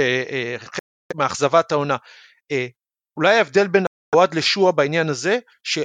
אה, אה, מאכזבת העונה. אה, אולי ההבדל בין עווד לשועה בעניין הזה,